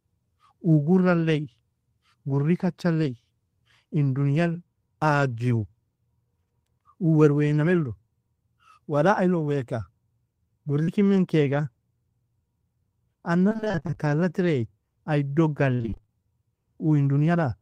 uu guralie gurikachalie in dunyal agjilu, uu werwainamelu, wala ailon weaka gurikirmenkaiga anane a taka allatirei aidog galli, uu in dunyala